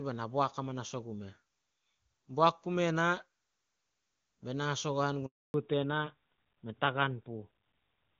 ih be na boak amanas ogumeh. Boak pume na bai na hasagohan gun tuo tena mei tagan puh.